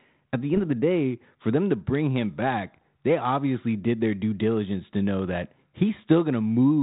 at the end of the day, for them to bring him back, they obviously did their due diligence to know that he's still gonna move